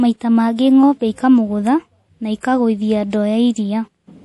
Maita mangĩ ng'ombe ĩkamũgũtha na ĩkagũithia ndoo ya iria.